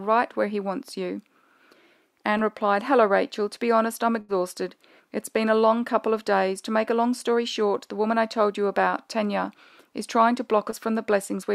right where He wants you. Anne replied, Hello, Rachel. To be honest, I'm exhausted. It's been a long couple of days. To make a long story short, the woman I told you about, Tanya, is trying to block us from the blessings we